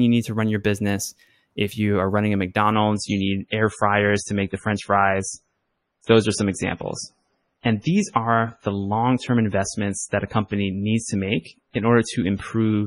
you need to run your business if you are running a mcdonald's you need air fryers to make the french fries those are some examples and these are the long term investments that a company needs to make in order to improve